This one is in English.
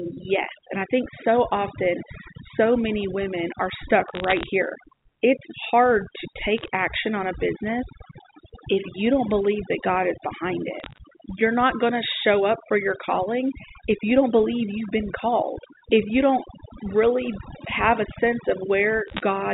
yes. And I think so often, so many women are stuck right here. It's hard to take action on a business if you don't believe that God is behind it. You're not going to show up for your calling if you don't believe you've been called. If you don't really have a sense of where God